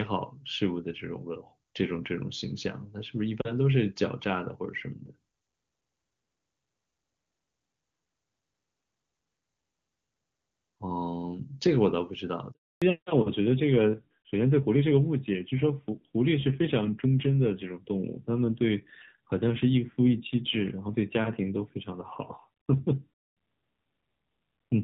好事物的这种文，这种这种形象？它是不是一般都是狡诈的或者什么的？嗯，这个我倒不知道，际上我觉得这个，首先对狐狸是个误解。据说狐狐狸是非常忠贞的这种动物，它们对好像是一夫一妻制，然后对家庭都非常的好。嗯